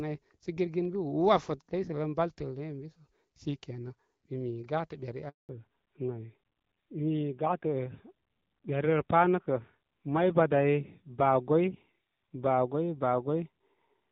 ai sə girgin ən bi wafət ləysə lən bal tɨl le an bi sə sikenan mimi gatə beri kə ən ani mimi gatə beri rə pabar nə kə may badə ai baa gwoi baagwoi baagwoi